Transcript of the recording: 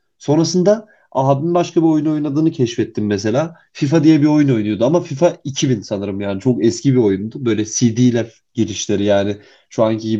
Sonrasında abim başka bir oyun oynadığını keşfettim mesela. FIFA diye bir oyun oynuyordu ama FIFA 2000 sanırım yani çok eski bir oyundu. Böyle CD'ler girişleri yani şu anki